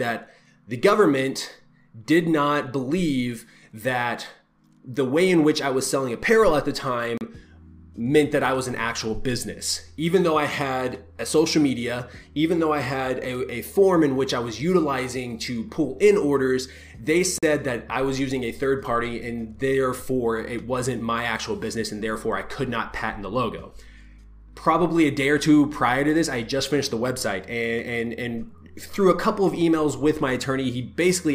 that the government did not believe that the way in which I was selling apparel at the time meant that I was an actual business. Even though I had a social media, even though I had a, a, form in which I was utilizing to pull in orders, they said that I was using a third party and therefore it wasn't my actual business and therefore I could not patent the logo. Probably a day or two prior to this, I just finished the website and, and, and through a couple of emails with my attorney, he basically